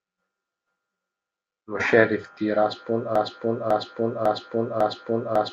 Lo Sheriff Tiraspol ha